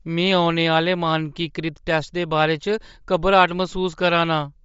में औने आह्‌ले मानकीकृत टैस्ट दे बारे च घबराट मसूस करा ना आं।